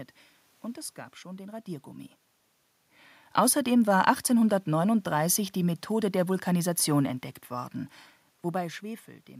und es gab schon den Radiergummi. Außerdem war 1839 die Methode der Vulkanisation entdeckt worden, wobei Schwefel dem